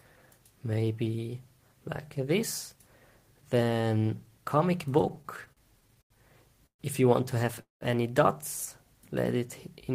maybe like this. Then comic book. If you want to have any dots, let it in